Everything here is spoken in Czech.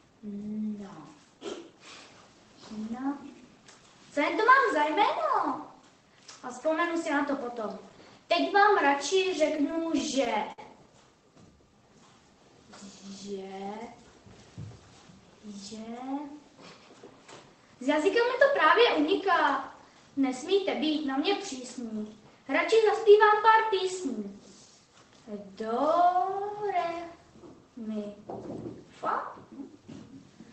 No... No... Co jen to mám za jméno? A vzpomenu si na to potom. Teď vám radši řeknu, že... Že... Že... Z jazyka mi to právě uniká. Nesmíte být na mě přísní. Radši zaspívám pár písní. Do, re, mi, fa.